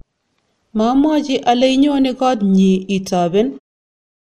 mamwochi ale inyoni koot nyin itoben